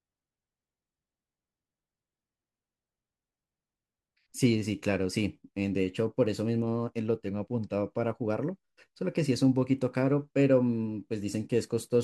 sí, sí, claro, sí. Eh, De hecho, por eso mismo eh, lo tengo apuntado para jugarlo. Solo que sí es un poquito caro, pero mm, pues dicen que es costoso